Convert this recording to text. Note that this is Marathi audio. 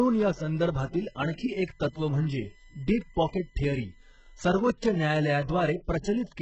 या संदर्भातील आणखी एक तत्त्व म्हणजे डीप पॉकेट थेअरी सर्वोच्च न्यायालयाद्वारे प्रचलित